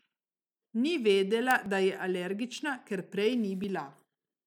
Ni vedela, da je alergična, ker prej ni bila.